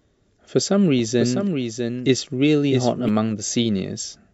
for some reason is really hot among the seniors